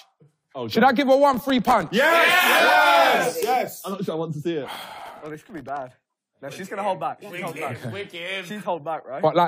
Oh, Should I give her one free punch? Yes! Yes! yes! I'm not sure I want to see it. oh, this could be bad. No, she's gonna hold back. She's hold back. Wicked. She's hold back, right? But like